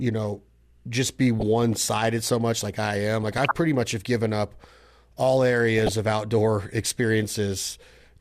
you know just be one sided so much like I am. Like I have pretty much have given up all areas of outdoor experiences